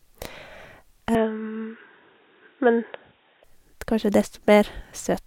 Men kanskje desto mer søt.